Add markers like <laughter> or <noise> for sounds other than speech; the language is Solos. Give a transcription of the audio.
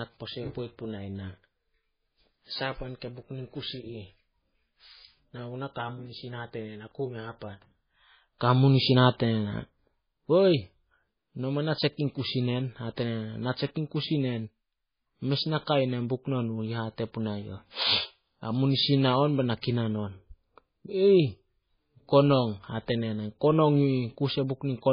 pose poit punai na, sa pan ke buk nin kus i ih. Nao gunah, kao hamunisin hate e na, ku mea hapan, "Hoih, noma na tsek in kus inen." Hate ne na, "Na tsek in kus i nen. Mes naka yu nen buk nonuh," yi hate punai youh. Hamunisin na on be na kinan on, "Aih, in konong, <unintelligible> konong yu ih, kus e buk nin